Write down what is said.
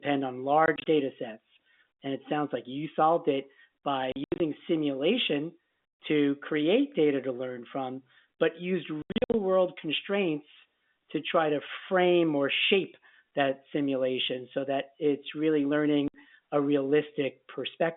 depend on large data sets. And it sounds like you solved it by using simulation to create data to learn from, but used real world constraints to try to frame or shape that simulation so that it's really learning a realistic perspective.